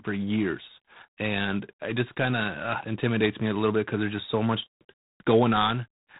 for years, and it just kind of uh, intimidates me a little bit because there's just so much going on.